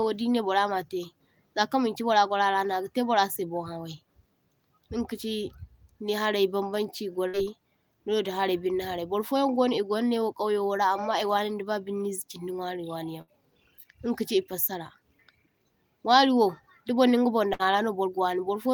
wo di ne bara mate zakan manchi bara gwara’ara no aga te bara se bon hawai, inga kachi ne harai bambanchi gwarai nodin harai binni harai. Bur foyaŋ gono igwar newo kauyo wo ra amma iwa nin da ba binni zi chindi nwari waniyaŋ, inga kachi I fassara. Nwari wo da bar ninga bon daŋ ara no bar ga wani, bar